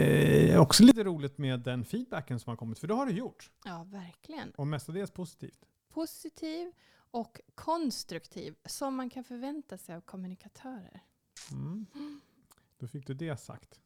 Eh, också lite roligt med den feedbacken som har kommit, för det har det gjort. Ja, verkligen. Och mestadels positivt. Positiv och konstruktiv, som man kan förvänta sig av kommunikatörer. Mm. Då fick du det sagt.